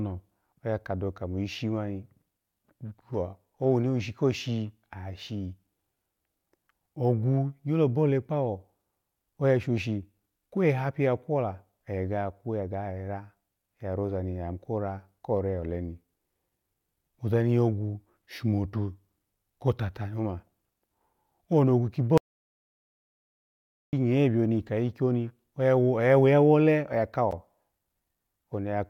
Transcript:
tono oya kadawo kamo ishi mani wishi koshi wa, owoni ogwu gyo bole kpawo oya shishishini kwe eha biya kwolo oya gayi kun yayi ra kweyi oyaga roza ni oya yimu kora re oleni oza i yo gwu sho motu kotata ni oma owoni ogwu ki bole ishinya kpawo byoni ika ikyikyo ni oya wole oya kawo owoni oya